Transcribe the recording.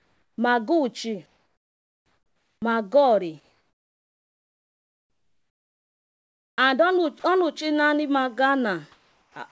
magu. uchi, magu. oloenu. uchi